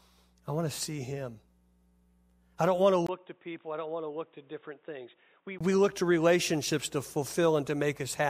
I want to see him. I don't want to look to people. I don't want to look to different things. We, we look to relationships to fulfill and to make us